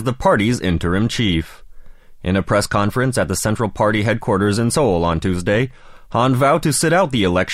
the party's interim chief. In a press conference at the Central Party headquarters in Seoul on Tuesday, Han vowed to sit out the election,